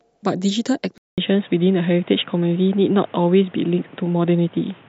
but digital applications within the heritage community need not always be linked to modernity